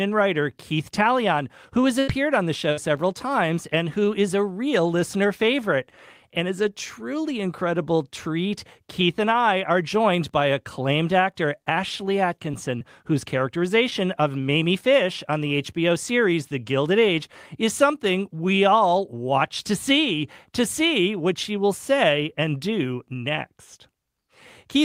and writer, Keith Taillon, who has appeared on the show several times and who is a real listener favorite and is a truly incredible treat. Keith and I are joined by acclaimed actor Ashlie Atkinson, whose characterization of Mamie Fish on the HBO series The Gilded Age is something we all watch to see, to see what she will say and do next. Keith